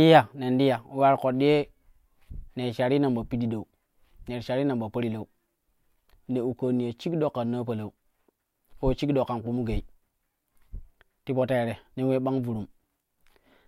ti ya nen ti ya ule ular ƙoɗɗi ye ne ti sharii number pididau ne ti sharii number parilau ne ukka niyo shig ɗok kan naa palau ko shig ɗok kan kpunu gei, ti po tere nen ule bang vuruum